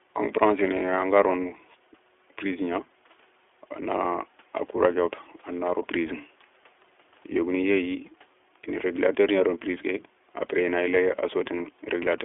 a na branzéné anga rono prisi gna a na a koura ké ya woutou a na ro prizi, yogni yéyi i na réglateur gna rono prise ké apres i na yila a sotini réglateur,